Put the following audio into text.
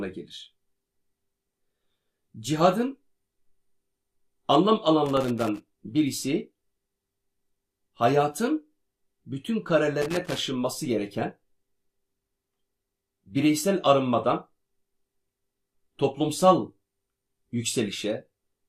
gelir. Cihadın anlam alanlarından birisi hayatın bütün karelerine taşınması gereken bireysel arınmadan toplumsal yükselişe,